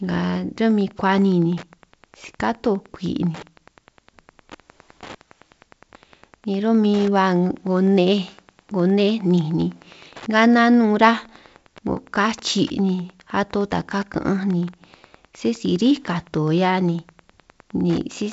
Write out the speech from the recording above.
nga ro'min kuan' ni ni si katoj kwi' ni ro'min ba 'ngo ne'ej 'ngo ne'ej 'ninj, nga nanun 'ngo ka chi' ni ato ta ka ka'anj ni sé si riíj kato 'hia ni,